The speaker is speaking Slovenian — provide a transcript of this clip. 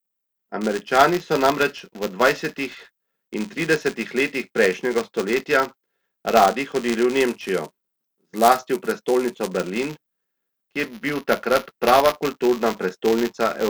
Američani so namreč v dvajsetih in tridesetih letih prejšnjega stoletja radi hodili v Nemčijo, zlasti v prestolnico Berlin, ki je bil takrat prava kulturna prestolnica